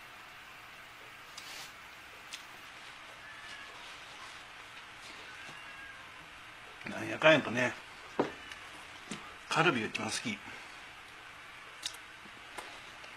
いなんやかんやとねカルビが一番好き